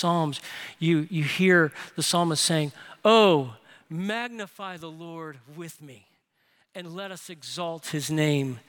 Psalms, you, you hear the psalmist saying, Oh, magnify the Lord with me, and let us exalt his name